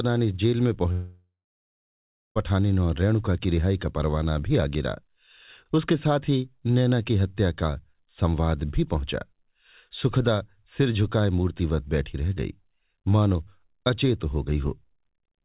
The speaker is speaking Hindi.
जनानी जेल में पहुंची पठानिन और रेणुका की रिहाई का परवाना भी आ गिरा उसके साथ ही नैना की हत्या का संवाद भी पहुंचा सुखदा सिर झुकाए मूर्तिवत बैठी रह गई मानो अचेत हो गई हो